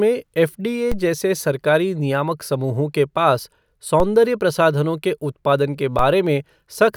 में F D A जैसे सरकारी नियामक समूहों के पास सौंदर्य प्रसाधनों के उत्पादन के बारे में सख्त